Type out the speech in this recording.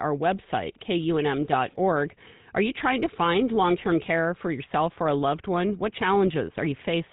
our website, kunm.org. Are you trying to find long term care for yourself or a loved one? What challenges are you facing?